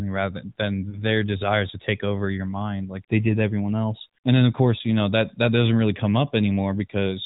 rather than their desires to take over your mind like they did everyone else. And then of course, you know, that that doesn't really come up anymore because